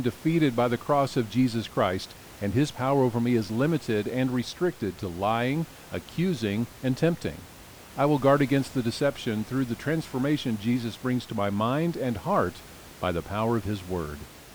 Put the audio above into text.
defeated by the cross of Jesus Christ, and his power over me is limited and restricted to lying, accusing, and tempting. I will guard against the deception through the transformation Jesus brings to my mind and heart by the power of his word.